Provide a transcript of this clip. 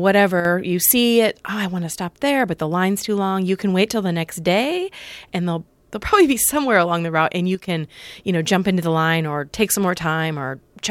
whatever, you see it, oh, I want to stop there, but the line's too long, you can wait till the next day and they'll they'll probably be somewhere along the route and you can, you know, jump into the line or take some more time or check